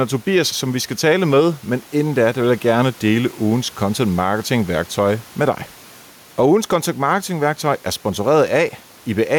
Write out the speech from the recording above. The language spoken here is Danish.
og Tobias, som vi skal tale med, men inden da, der vil jeg gerne dele ugens content marketing værktøj med dig. Og ugens content marketing værktøj er sponsoreret af IBA